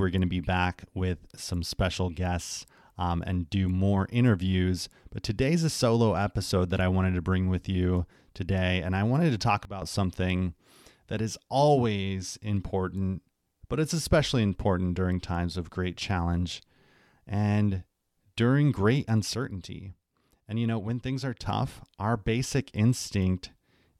we're going to be back with some special guests um, and do more interviews. But today's a solo episode that I wanted to bring with you today, and I wanted to talk about something that is always important but it's especially important during times of great challenge and during great uncertainty. And you know, when things are tough, our basic instinct